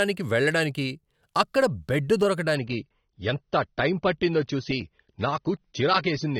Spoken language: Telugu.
వెళ్లడానికి, అక్కడ బెడ్ దొరకడానికి ఎంత టైం పట్టిందో చూసి నాకు చిరాకేసింది.